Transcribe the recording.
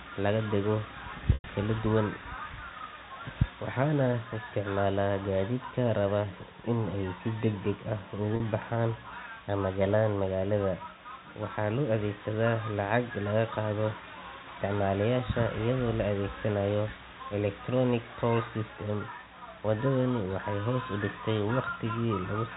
laga dago kala duwan, waxaana isticmaala gaadiidka raba in ay si degdeg ah uga baxaan ama galaan magaalada. Waxaa loo adeegsadaa lacag laga qaado isticmaaleyaasha iyadoo la adeegsanayo electronic toll system. Waddadani waxay hoos u dhigtay waqtigii lagu